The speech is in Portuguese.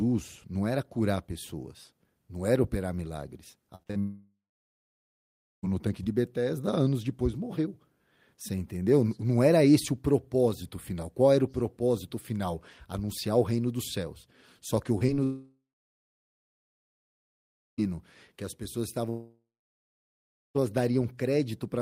Jesus não era curar pessoas não era operar milagres. Até no tanque de Bethesda, anos depois morreu. Você entendeu? Não era esse o propósito final. Qual era o propósito final? Anunciar o reino dos céus. Só que o reino terreno, que as pessoas estavam dariam crédito para